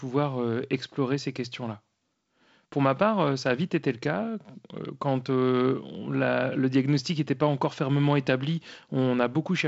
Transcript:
pouvoir euh, explorer ces questions-là. Pour ma part, euh, ça a vite été le cas. Euh, quand le diagnostic n'était pas encore fermement établi, on a beaucoup